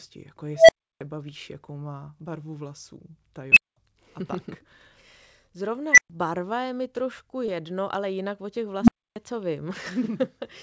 jako jestli třeba víš, jakou má barvu vlasů ta a tak. Zrovna barva je mi trošku jedno, ale jinak o těch vlasech něco vím.